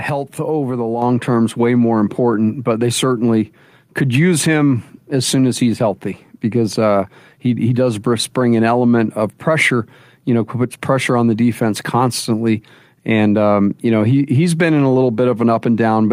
health over the long term is way more important, but they certainly could use him as soon as he's healthy because uh, he, he does bring an element of pressure, you know, puts pressure on the defense constantly and um, you know he he's been in a little bit of an up and down,